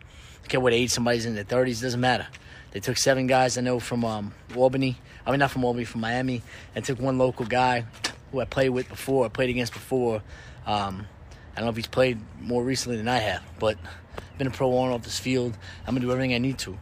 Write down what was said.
can't wait what age somebody's in their thirties doesn't matter. They took seven guys I know from um, Albany. I mean, not from Albany, from Miami, and took one local guy who I played with before, I played against before. Um, I don't know if he's played more recently than I have, but I've been a pro on off this field. I'm gonna do everything I need to. All